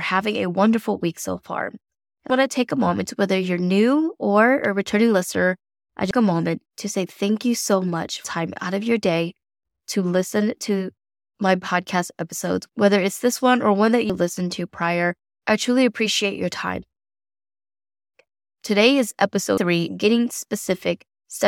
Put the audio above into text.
having a wonderful week so far. And want to take a moment, whether you're new or a returning listener, I just take a moment to say thank you so much time out of your day to listen to my podcast episodes, whether it's this one or one that you listen to prior. I truly appreciate your time. Today is episode 23 Getting Specific, Stepping